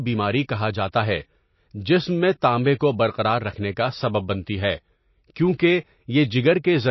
بیماری کہا جاتا ہے جسم میں تانبے کو برقرار رکھنے کا سبب بنتی ہے کیونکہ یہ جگر کے